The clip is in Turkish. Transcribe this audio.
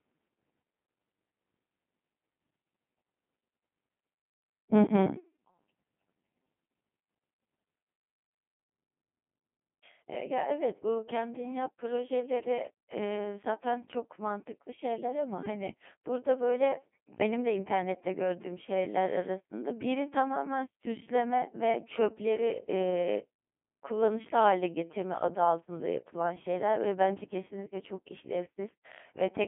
Hı hı. E, ya evet bu kendin yap projeleri e, zaten çok mantıklı şeyler ama hani burada böyle benim de internette gördüğüm şeyler arasında biri tamamen süsleme ve çöpleri e, kullanışlı hale getirme adı altında yapılan şeyler ve bence kesinlikle çok işlevsiz ve